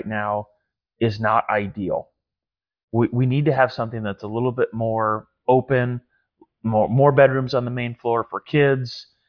now is not ideal we, we need to have something that's a little bit more open, more, more bedrooms on the main floor for kids.